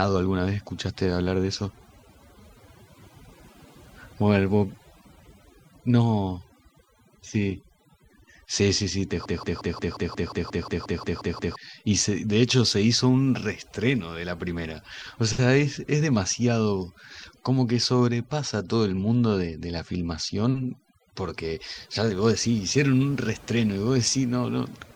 ¿alguna vez escuchaste hablar de eso? Bueno, el Bob- no, sí, sí, sí, sí, te Y se- de hecho se hizo un reestreno de la primera. O sea, es, es demasiado, como que sobrepasa todo el mundo de, de la filmación, porque ya vos decís, hicieron un reestreno y vos decís, no, no,